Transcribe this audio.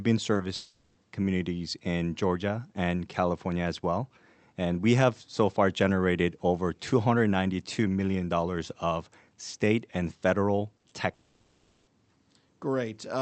been servicing communities in Georgia and California as well. And we have so far generated over $292 million of state and federal tax Great.